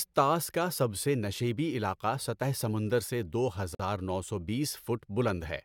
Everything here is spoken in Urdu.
طاس کا سب سے نشیبی علاقہ سطح سمندر سے دو ہزار نو سو بیس فٹ بلند ہے۔